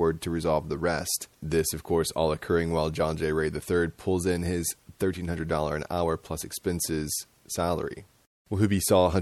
to resolve the rest. This, of course, all occurring while John J. Ray III pulls in his $1,300 an hour plus expenses salary. Huobi saw